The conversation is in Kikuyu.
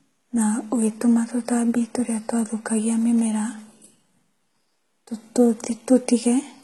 na ũgĩtũma tũtambi tũrĩa twathũkagia mĩmera tũtige